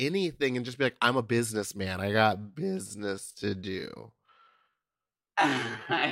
anything and just be like, I'm a businessman. I got business to do. I